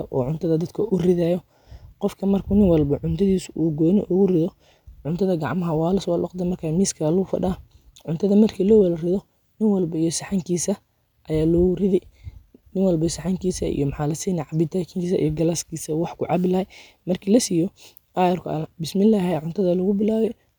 oo cuntada dadka urid ridayo, gofka marka nin walba oo cuntidisaa oo gooni ogurido, cuntada qacmaxa walaso wadadaqdee, marka miska aya lafadaa, cuntada lowadarido, nin walba iyo saxankisa aya loguridi, nin walba iyo saxankisa iyo waxa lasiyaa cabitankisa iyo glasskisa oo wax kucabi laxaay, marki lasiyo ayarko aya bismilaahi aya cuntada lagubilabi,